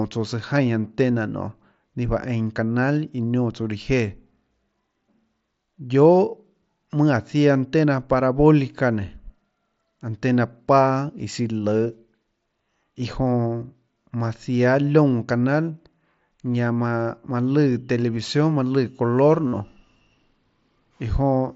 tsouã tsøã jaínã antena nonê ninâ juáhã einã canal iã niónã tsouã líã jéã guiohà mønâ áå ziaã antena parabólica nénå antena paâ iã siã løhå iã jonã manã jiáâ liónã canal ñanã manã manã lùã televisión manã lùã color nonê iã jonã